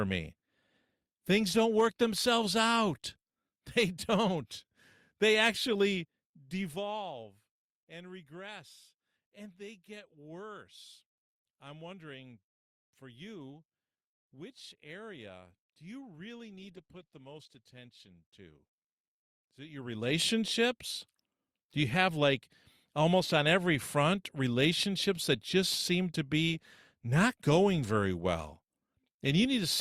me. Things don't work themselves out. They don't. They actually devolve and regress and they get worse. I'm wondering for you, which area do you really need to put the most attention to? Is it your relationships? Do you have like almost on every front relationships that just seem to be not going very well? And you need to sit